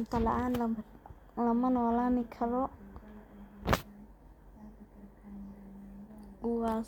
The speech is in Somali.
.cunto laan lama nolani karo waa